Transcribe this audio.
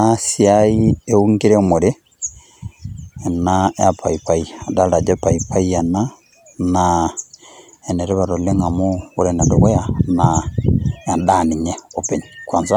siai enkiremore ena e paipai . edalta Ajo paipai ena naa ene tipat oleng amu ore ene dukuya naa en'daa ninye openy kwanza.